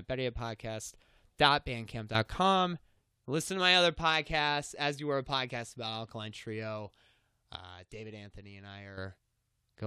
betteryetpodcast.bandcamp.com. Listen to my other podcasts As You Were a Podcast about Alkaline Trio. Uh, David Anthony and I are